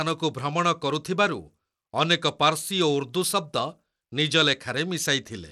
ସ୍ଥାନକୁ ଭ୍ରମଣ କରୁଥିବାରୁ ଅନେକ ପାର୍ସୀ ଓ ଉର୍ଦୁ ଶବ୍ଦ ନିଜ ଲେଖାରେ ମିଶାଇ ଥିଲେ।